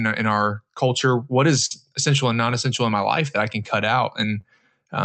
in our culture what is essential and non-essential in my life that i can cut out and